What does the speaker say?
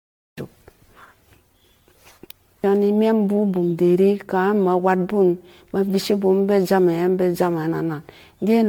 kajum wemiyanni membu bunderi ka'an imma nwatbun mavisibun ebe jamme an ebejaman-nan ge'en